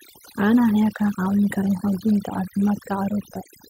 Caanaha ayaa kaa caawin kara xoojinta caafimaadka carruurta.